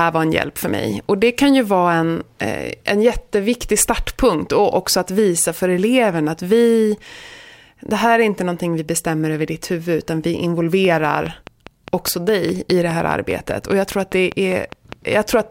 vara en hjälp för mig? Och det kan ju vara en, eh, en jätteviktig startpunkt och också att visa för eleven att vi, det här är inte någonting vi bestämmer över ditt huvud, utan vi involverar också dig i det här arbetet. Och jag tror att det är, jag tror att